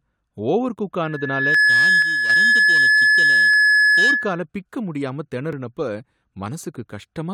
overcook ஆனதுனால காஞ்சி வறண்டு போன சிக்கன ஃபோர்க்கால பிக்கமுடியாம திணறுனப்ப மனசுக்கு கஷ்டமா